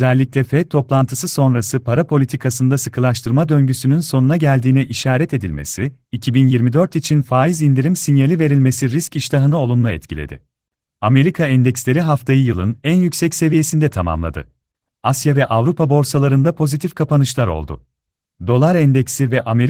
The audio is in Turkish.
Özellikle FED toplantısı sonrası para politikasında sıkılaştırma döngüsünün sonuna geldiğine işaret edilmesi, 2024 için faiz indirim sinyali verilmesi risk iştahını olumlu etkiledi. Amerika endeksleri haftayı yılın en yüksek seviyesinde tamamladı. Asya ve Avrupa borsalarında pozitif kapanışlar oldu. Dolar endeksi ve Amerika